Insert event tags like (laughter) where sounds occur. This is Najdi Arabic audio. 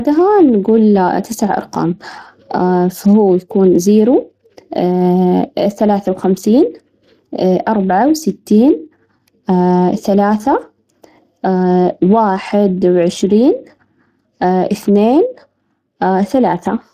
وبعدها نجول تسع أرقام، فهو يكون زيرو (hesitation) ثلاثة وخمسين (hesitation) أربعة وستين (hesitation) ثلاثة (hesitation) واحد و عشرين (hesitation) اثنين (hesitation) ثلاثة.